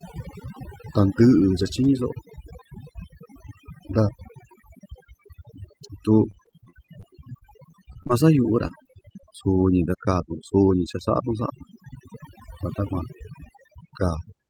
tandɨ'ɨ chachíñi so'o nda tu masayu'u‑ra suñi ta kaa‑tun suñi cha‑sa'a‑tun sa'a‑tun ta takuan kaa